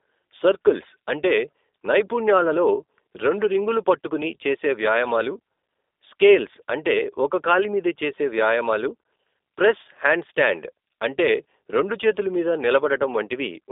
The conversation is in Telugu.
సర్కిల్స్ అంటే నైపుణ్యాలలో రెండు రింగులు పట్టుకుని చేసే వ్యాయామాలు, స్కేల్స్ అంటే ఒక కాలి మీద చేసే వ్యాయామాలు, ప్రెస్ హాండ్స్టాండ్ అంటే రెండు చేతుల మీద నిలబడడం వంటివి